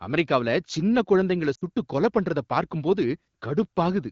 அமெரிக்கால சின்ன குழந்தைகள சுட்டு கொலை பண்றத பார்க்கும்போது கடுப்பாகுது.